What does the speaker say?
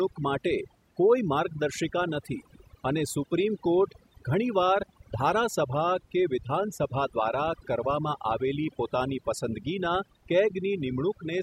માટે, કોઇ માર્ગદર્શિકા નથી, અને સુપ્રીમ કોર્ટ, ઘણીવાર ધારાસભા કે, વિધાનસભા દ્વારા, કરવામાં આવેલી પોતાની પસંદગીના, કેગની નિમણુંકને